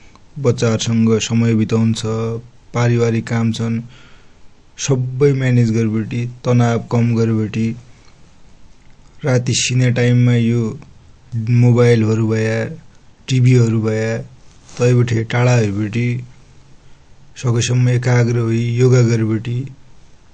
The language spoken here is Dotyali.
बच्चाहरुसित समय वितुन छ, पारिवारिक काम छन्, सब्बै म्यानेज गरिवटि, तनाव कम गरिवटी, राति सिन्या टाइममा यो मोवाइलहरु भया, टिभिहरु भया, तैबठे टाढा होइवटी, सक्यासम्म एकाग्र होइवटी, योगा गरिबटि,